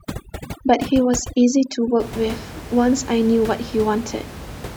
but he was easy to work with once I knew what he wanted